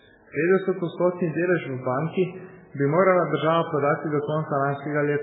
Petdesetodstotni delež v banki bi morala država prodati do konca lanskega leta,